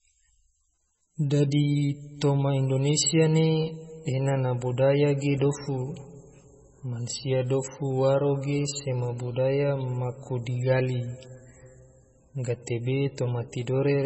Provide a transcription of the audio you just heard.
Dadi toma indonesia ne ena na budaya ge dofu, mansia dofu waro ge sema budaya maku digali, gatebe toma tidore